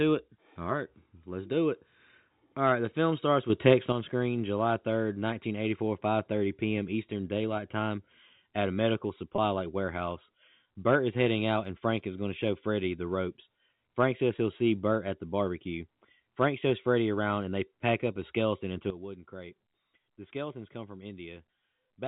into it? All right, let's do it. All right, the film starts with text on screen, July 3rd, 1984, 5.30 p.m. Eastern Daylight Time at a medical supply like warehouse. Bert is heading out, and Frank is going to show Freddy the ropes. Frank says he'll see Bert at the barbecue. Frank shows Freddy around, and they pack up a skeleton into a wooden crate. The skeletons come from India. Back